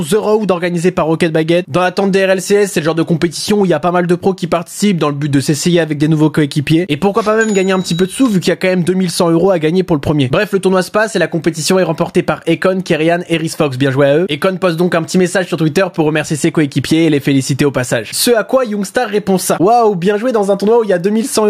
The Road organisée par Rocket Baguette. Dans l'attente des RLCS, c'est le genre de compétition où il y a pas mal de pros qui participent dans le but de s'essayer avec des nouveaux coéquipiers. Et pourquoi pas même gagner un petit peu de sous vu qu'il y a quand même 2100 euros à gagner pour le premier. Bref, le tournoi se passe et la compétition est remportée par Ekon, Kerian et Rhys Fox. Bien joué à eux. Econ poste donc un petit message sur Twitter pour remercier ses coéquipiers et les féliciter au passage. Ce à quoi Youngstar répond ça. Waouh, bien joué dans un tournoi où il y a 2100